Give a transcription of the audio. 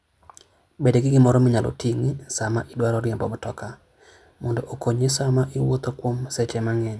Bed gi gimoro minyalo ting'i sama idwaro riembo mtoka, mondo okonyi sama iwuotho kuom seche mang'eny.